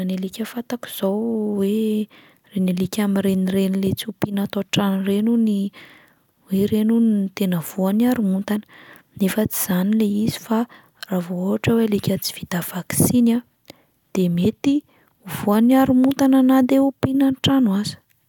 ny alika fantako izao hoe: ny alika mirenireny tsy ompiana ato an-trano ireny hony, hoe ireny hono no tena voan'ny haromontana nefa tsy zany 'lay izy fa raha vao ohatra hoe alika tsy vita vaksiny a, de mety ho voan'ny haromontana na de ompiana an-trano aza.